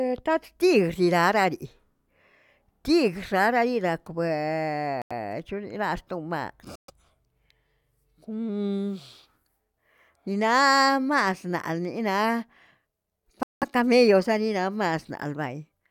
taꞌttir tirarari tigr rarariragakbəee, chonlilallꞌ tomashꞌ, naꞌmas naꞌliꞌnaꞌa ba kameyos naninamas albayi,